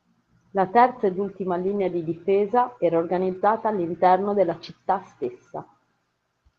La terza e ultima linea di difesa era organizzata all'interno della città stessa.